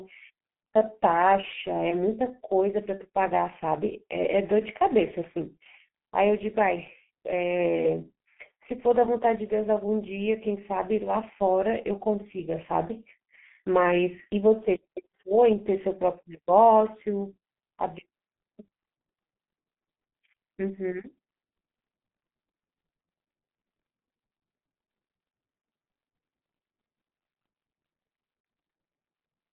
muita taxa, é muita coisa para tu pagar, sabe? É, é dor de cabeça, assim. Aí eu digo, ai, é, se for da vontade de Deus algum dia, quem sabe lá fora eu consiga, sabe? Mas, e você, já pensou em ter seu próprio negócio? Abrir... Uhum,